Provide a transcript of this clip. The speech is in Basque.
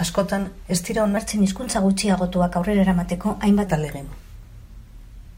Askotan ez dira onartzen hizkuntza gutxiagotuak aurrera eramateko hainbat ahalegin.